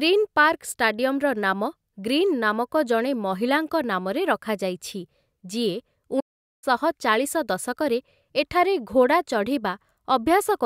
green Park ଷ୍ଟାଡିୟମ୍‌ର ନାମ Green ନାମକ ଜଣେ ମହିଳାଙ୍କ ନାମରେ ରଖାଯାଇଛି ଯିଏ ଉଣେଇଶଶହ ଚାଳିଶ ଦଶକରେ ଏଠାରେ ଘୋଡ଼ା ଚଢ଼ିବା ଅଭ୍ୟାସ